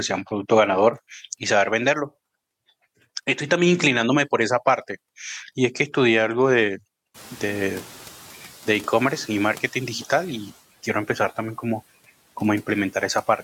sea un producto ganador y saber venderlo. Estoy también inclinándome por esa parte y es que estudié algo de, de, de e-commerce y marketing digital y quiero empezar también como, como a implementar esa parte.